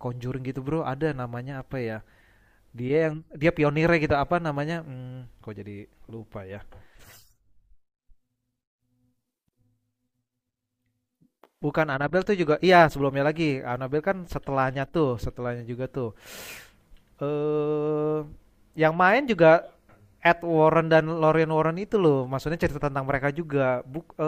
Conjuring gitu Bro, ada namanya apa ya, dia yang dia pionirnya gitu apa namanya, mmm, kok jadi lupa ya. Bukan Annabelle tuh juga iya sebelumnya lagi, Annabelle kan setelahnya tuh setelahnya juga tuh. Eee, yang main juga Ed Warren dan Lorraine Warren itu loh, maksudnya cerita tentang mereka juga, buk